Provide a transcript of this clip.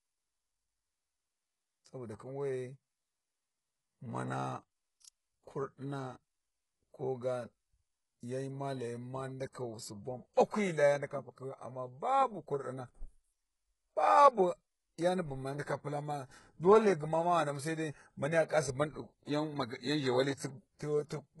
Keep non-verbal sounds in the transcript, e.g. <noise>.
<noise> saboda khin we'e mana kurdina, ko ga yan ma layi ma ndakau suban ɓakwi hyi laya ya ndaka pakhi wuya amma babu kurdina babu yani bu ma ndaka pula ma dole ma ghanamu sai dai maniya khika suban ɗi yan maga yan zhewali ti